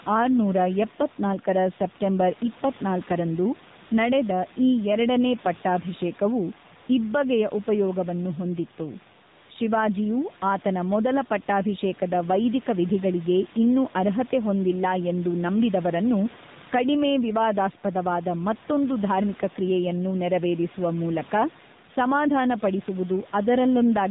ಆರುನೂರ ಎಪ್ಪತ್ತ್ನಾಲ್ಕರ ಸೆಪ್ಟೆಂಬರ್ ಇಪ್ಪತ್ತ್ನಾಲ್ಕರಂದು ನಡೆದ ಈ ಎರಡನೇ ಪಟ್ಟಾಭಿಷೇಕವು ಇಬ್ಬಗೆಯ ಉಪಯೋಗವನ್ನು ಹೊಂದಿತ್ತು, ಶಿವಾಜಿಯು ಆತನ ಮೊದಲ ಪಟ್ಟಾಭಿಷೇಕದ ವೈದಿಕ ವಿಧಿಗಳಿಗೆ ಇನ್ನೂ ಅರ್ಹತೆ ಹೊಂದಿಲ್ಲ ಎಂದು ನಂಬಿದವರನ್ನು ಕಡಿಮೆ ವಿವಾದಾಸ್ಪದವಾದ ಮತ್ತೊಂದು ಧಾರ್ಮಿಕ ಕ್ರಿಯೆಯನ್ನು ನೆರವೇರಿಸುವ ಮೂಲಕ ಸಮಾಧಾನ ಪಡಿಸುವುದು ಅದರಲ್ಲೊಂದಾಗಿತ್ತು.